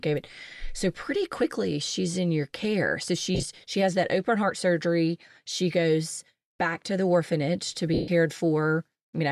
gave it. So pretty quickly she's in your care. So she's she has that open heart surgery. She goes back to the orphanage to be cared for, I mean,